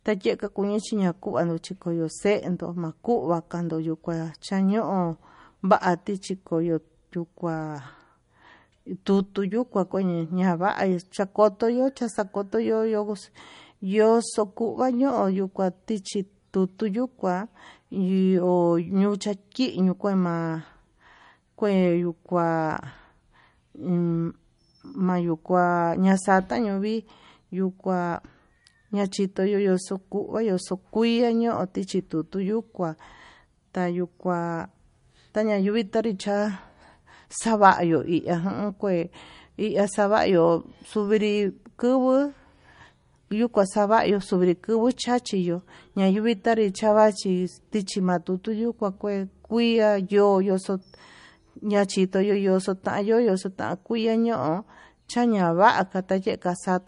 Tayeka kuñii chiñakua ñoxetu chikuva kan nduu kua cha'a, ño'o vati xhikoyo yukua tukuñuka ñava'a kotoyo chixakotoyo yo xokuvaño tikuá tichi yutuyukuá, yo'o ñuu chakiño kii ma'a kue yuu kuan mayukua maxata yo'o vii yuu kua machito yoxotuño xukuia ño'o tii ña'a xukuyu ñuu kua tayuu kuá tañañoi chonri cha'a xavayo iha kue iha xavayo, xuvirpi kuvuu yuu kua xavayu kuvinri kuvuu cha'a chachiyo ñayuu kuitanri havachí tichil, ma'a tukuu kua kue kualkui iha yo yoxo nachita yoyoxo ta yoyoxo takui ha ño'o chañava taka tayeka xata